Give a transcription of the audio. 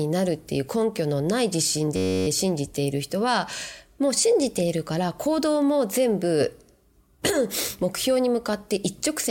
になるっていう根拠のない自信で信じている人は、もう信じているから行動も全部 目標に向かって一直